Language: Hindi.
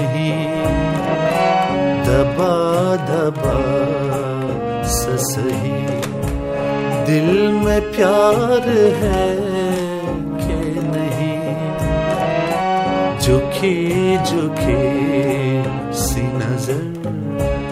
नहीं धबा सही दिल में प्यार है के नहीं झुकी झुकी सी नजर